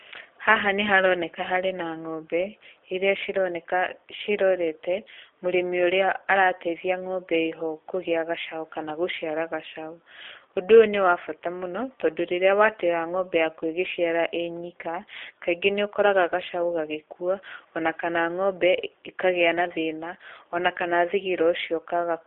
Haha nĩ haroneka harĩ ng'ombe, ĩrĩa cironeka cirorete, mũrĩmi ũrĩa arateithia ng'ombe ĩho kũgĩa gacaũ kana gũciara gacaũ. Ũndũ ũyũ nĩ wa bata mũno tondũ rĩrĩa wateha ng'ombe yaku ĩgĩciara ĩnyika, kaingĩ nĩ ũkoraga gacau gagĩkua, ona kana ng'ombe ĩkagĩa na thĩna, kana thigira ũcio ũkaga